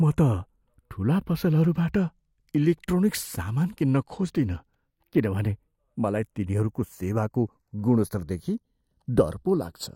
म त ठुला पसलहरूबाट इलेक्ट्रोनिक्स सामान किन्न खोज्दिनँ किनभने मलाई तिनीहरूको सेवाको गुणस्तरदेखि डर पो लाग्छ।